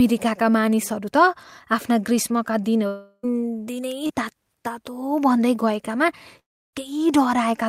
अमेरिकाका मानिसहरू त आफ्ना ग्रीष्मका दिनहरू दिनदिनै तात्तातो बन्दै गएकामा निकै डराएका